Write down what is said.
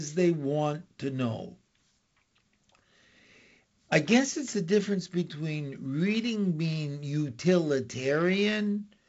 they want to know. I guess it's the difference between reading being utilitarian